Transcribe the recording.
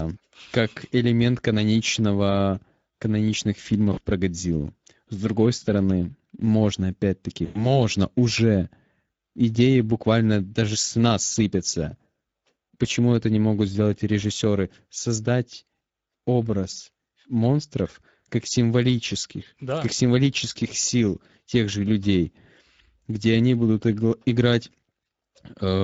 Как элемент каноничного, каноничных фильмов про Годзиллу. С другой стороны, можно опять-таки, можно уже. Идеи буквально даже с нас сыпятся. Почему это не могут сделать режиссеры? Создать образ монстров как символических, да. как символических сил тех же людей, где они будут играть